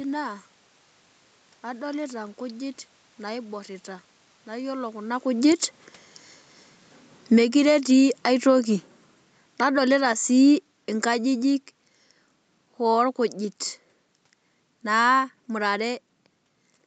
naa adolita nkujit naiborrita, naa iyiolo kuna kujit mekire etii aitoki. Nadolita sii nkajijik oorkujit naamurare